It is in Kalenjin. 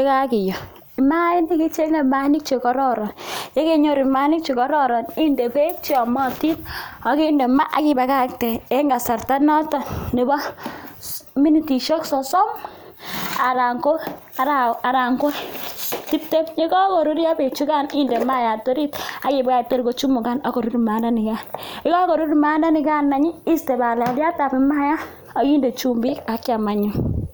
kagiyoo. Imaanik, icheng'e imaanik che kororon, ye keinyoru maainik che kororon inde beek ak inde maa ak ibakakte en kasarta noton nebo minutishek sosom anan ko tibtem. Ye kagoruryo beek chugan inde maayat orit ak ibagach tor kochumugan ak korur maayandanigan, ye kagorur imaayandanigan any ii iiste balaliatab imaayat ak inde chumbik ak kyam anyun.